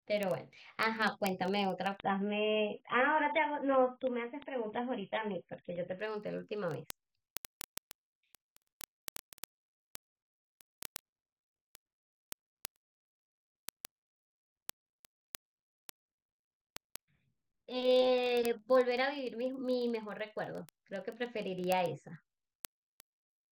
Pero bueno, ajá, cuéntame otra, hazme, ah, ahora te hago, no, tú me haces preguntas ahorita a mí, porque yo te pregunté la última vez. Eh, volver a vivir mi, mi mejor recuerdo, creo que preferiría esa.